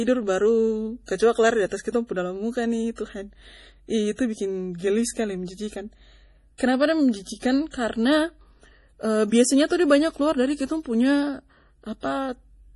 tidur baru kecoak lari diatas kitong pu dalam muka nih tuhan ih itu bikin geli skali menjijikan kenapa de menjijikan karna eh biasanya itu banyak keluar dari kitong punya apa